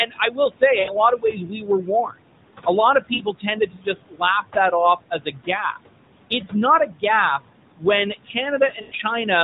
And I will say, lot of ways, we were warned. A lot of people tended to just laugh that off as a gaffe. It's not a gaffe when Canada and China